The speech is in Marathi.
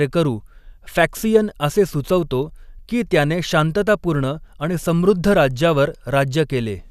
यात्रेकरू फॅक्सियन असे सुचवतो की त्याने शांततापूर्ण आणि समृद्ध राज्यावर राज्य केले.